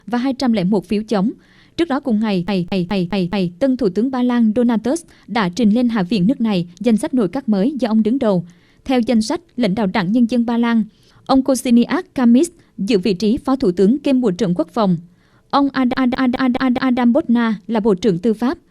và 201 phiếu chống. Trước đó cùng ngày, tân Thủ tướng Ba Lan Donald Tusk đã trình lên Hạ viện nước này danh sách nội các mới do ông đứng đầu. Theo danh sách, lãnh đạo Đảng Nhân dân Ba Lan, ông Kosiniak Kamis giữ vị trí Phó Thủ tướng kiêm Bộ trưởng Quốc phòng. Ông Adam Bodnar là Bộ trưởng Tư pháp